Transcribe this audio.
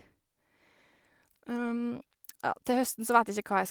Ja, til høsten så vet jeg ikke hva jeg